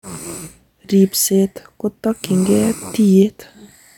Ripset kotokyingei tiyet.